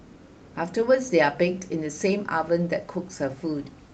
afterwards they are baked in the same oven that cooks her food